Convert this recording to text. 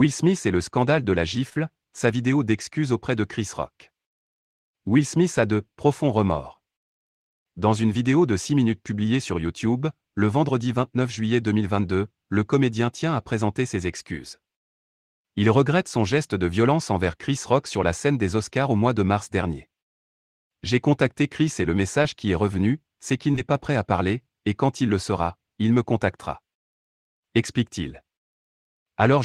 Will Smith et le scandale de la gifle, sa vidéo d'excuses auprès de Chris Rock. Will Smith a de profonds remords. Dans une vidéo de 6 minutes publiée sur YouTube, le vendredi 29 juillet 2022, le comédien tient à présenter ses excuses. Il regrette son geste de violence envers Chris Rock sur la scène des Oscars au mois de mars dernier. J'ai contacté Chris et le message qui est revenu, c'est qu'il n'est pas prêt à parler, et quand il le sera, il me contactera. Explique-t-il. Alors